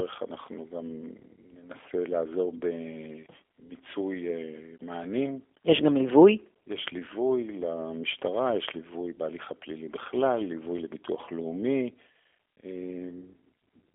אנחנו גם ננסה לעזור במיצוי מענים. יש גם ליווי? יש ליווי למשטרה, יש ליווי בהליך הפלילי בכלל, ליווי לביטוח לאומי.